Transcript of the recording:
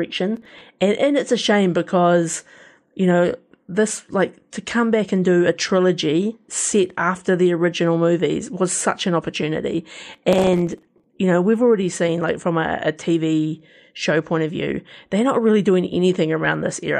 direction. And and it's a shame because, you know, this like to come back and do a trilogy set after the original movies was such an opportunity. And, you know, we've already seen like from a, a TV show point of view, they're not really doing anything around this era.